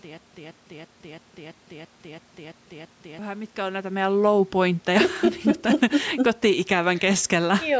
vähän, mitkä on näitä meidän low pointteja niin kotiikävän keskellä.